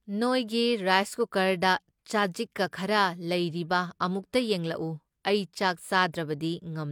ꯅꯣꯏꯒꯤ ꯔꯥꯏꯁ ꯀꯨꯀꯔꯗ ꯆꯖꯤꯛꯀ ꯈꯔ ꯂꯩꯔꯤꯕ ꯑꯃꯨꯛꯇ ꯌꯦꯡꯂꯛꯎ꯫ ꯑꯩ ꯆꯥꯛ ꯆꯥꯗ꯭ꯔꯕꯗꯤ